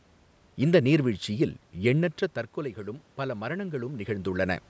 இந்த நீர்வீழ்ச்சியில் எண்ணற்ற தற்கொலைகளும் பல மரணங்களும் நிகழ்ந்துள்ளன.